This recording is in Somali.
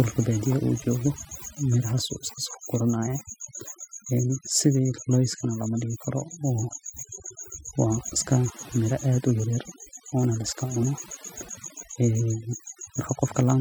dulka badiyaha uu jogo mirahas ayu iskadoguranaya, en lamadihikaro oo wa iska miraa aad uyar yar ona laskacuno, marka gofka